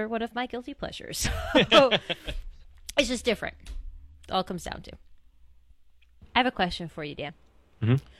one of my guilty pleasures. so, it's just different all comes down to. I have a question for you, Dan. Mm-hmm.